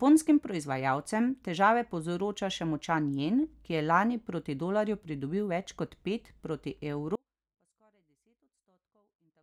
Japonskim proizvajalcem težave povzroča še močan jen, ki je lani proti dolarju pridobil več kot pet, proti evru